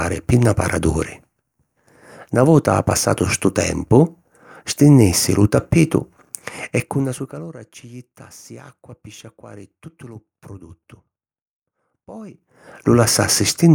pi na para d’uri. Na vota passatu stu tempu, stinnissi lu tappitu e cu na sucalora ci jittassi acqua pi sciacquari tuttu lu produttu. Poi lu lassassi